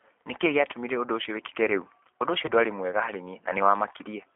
Nĩ kĩĩ gĩatũmire ũndũ ũcio wĩkĩke rĩu? Ũndũ ũcio ndwarĩ mwega harĩ niĩ na nĩwamakirie.